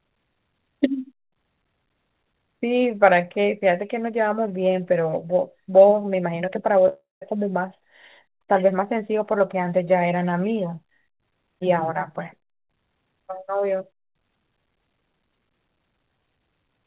Sí, ¿para qué? Fíjate que nos llevamos bien, pero vos, vos, me imagino que para vos como más, tal vez más sencillo por lo que antes ya eran amigos y ahora pues son novios.